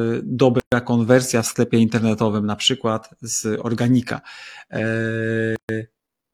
dobra konwersja w sklepie internetowym, na przykład z organika.